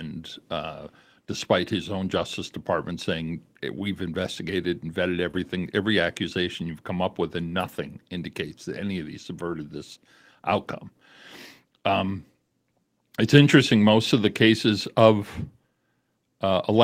and uh, despite his own Justice Department saying eh, we've investigated and vetted everything, every accusation you've come up with, and nothing indicates that any of these subverted this outcome. Um, it's interesting. Most of the cases of uh,